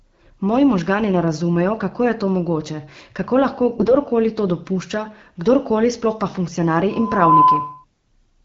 Moji možgani ne razumejo, kako je to mogoče, kako lahko kdor koli to dopušča, kdor koli, sploh pa funkcionarji in pravniki!